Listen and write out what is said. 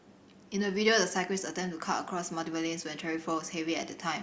in the video the cyclist attempted to cut across multiple lanes when traffic flow was heavy at that time